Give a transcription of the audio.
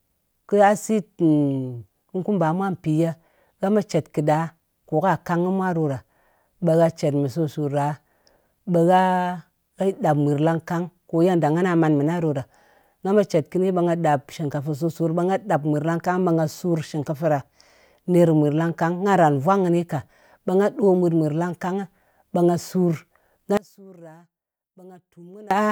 kɨ gha sit kukumba mwa, mpì ye a me cèt kɨ ɗa, kò ka kang kɨ mwa ɗo ɗa. Ɓe gha cèt mɨ sur-sùr ɗa ɓe gha ɗap mwir langkang. Ko yedda ngana nga man mɨ na ɗo ɗa. Nga me cet kɨni ɓe nga ɗap shɨngkafa sùr-sur ɓe nga ɗap mwir langkang, ɓe nga sur shɨngkafa ɗa ner kɨ mwir langkang. Ngan ka ran vwabg kɨni ka. Ɓe nga ɗo ɗin mwir langkang ɓe nga sùr. Nga sur ɗa, ɓe nga tùm kɨnɨ a,